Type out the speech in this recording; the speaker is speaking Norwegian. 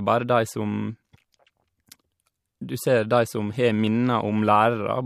jo bare de som du ser de som har minner om lærere,